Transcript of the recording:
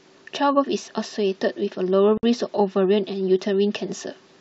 childbirth is associated with a lower risk of ovarian and uterine cancer